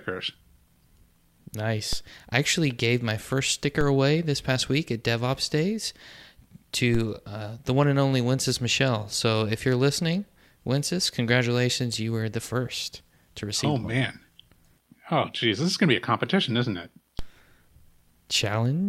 stickers. Nice. I actually gave my first sticker away this past week at DevOps Days to uh, the one and only Wences Michelle. So if you're listening, Wences, congratulations. You were the first to receive Oh, one. man. Oh, geez. This is going to be a competition, isn't it? Challenge